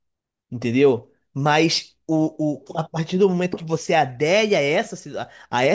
entendeu? Mas o, o, a partir do momento que você adere a essa, si- a a